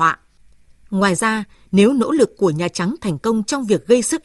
họa. Ngoài ra, nếu nỗ lực của Nhà Trắng thành công trong việc gây sức